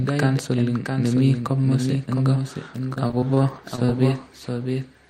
guide and counselling nemi komasi ingo akobo